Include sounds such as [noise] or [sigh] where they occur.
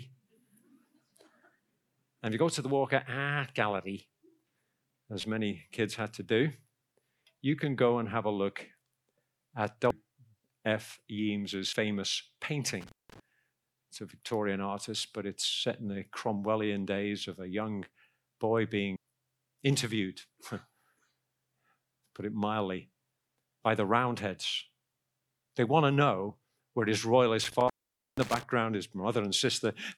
And if you go to the Walker Art Gallery, as many kids had to do, you can go and have a look at W.F. Yeames's famous painting. It's a Victorian artist, but it's set in the Cromwellian days of a young boy being interviewed, [laughs] put it mildly, by the Roundheads. They want to know where his royalist background, his mother and sister,